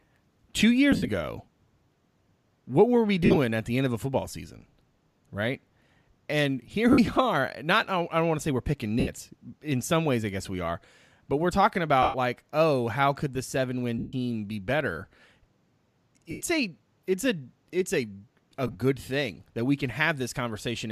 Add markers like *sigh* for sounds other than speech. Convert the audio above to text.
2 years ago, what were we doing at the end of a football season? Right? And here we *laughs* are. Not I don't want to say we're picking nits. In some ways I guess we are. But we're talking about like, oh, how could the 7-win team be better? it's a it's a it's a a good thing that we can have this conversation